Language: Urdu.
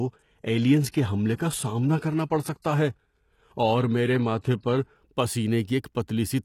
ایلینز کے حملے کا سامنا کرنا پڑ سکتا ہے اور میرے ماتھے پر پسینے کی ایک پتلی سی